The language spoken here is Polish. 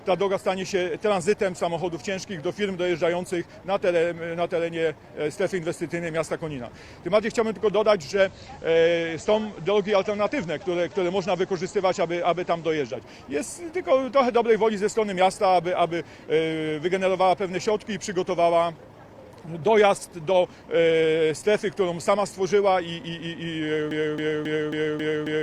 ta droga stanie się tranzytem samochodów ciężkich do firm dojeżdżających na teren na terenie e, strefy inwestycyjnej miasta Konina. Tym bardziej chciałbym tylko dodać, że e, są drogi alternatywne, które, które można wykorzystywać, aby, aby tam dojeżdżać. Jest tylko trochę dobrej woli ze strony miasta, aby, aby e, wygenerowała pewne środki i przygotowała dojazd do e, strefy, którą sama stworzyła i, i, i, e,